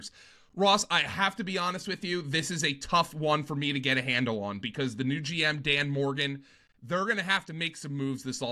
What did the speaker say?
Ross, I have to be honest with you. This is a tough one for me to get a handle on because the new GM, Dan Morgan, they're going to have to make some moves this